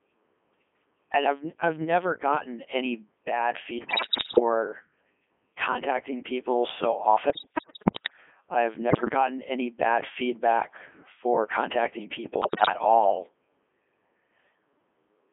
And I've I've never gotten any bad feedback for contacting people so often. I have never gotten any bad feedback for contacting people at all